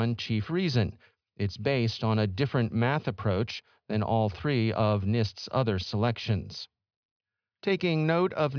chief reason. It's based on a different math approach than all three of NIST's other selections. Taking note of